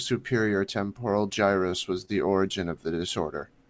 superior temporal gyrus was the origin of the disorder.